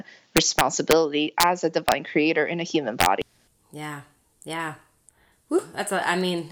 responsibility as a divine creator in a human body yeah yeah that's a, I mean,